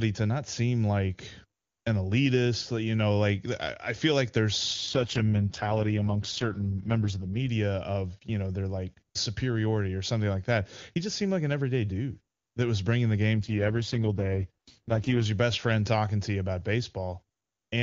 to not seem like an elitist you know like i feel like there's such a mentality amongst certain members of the media of you know they're like superiority or something like that he just seemed like an everyday dude that was bringing the game to you every single day like he was your best friend talking to you about baseball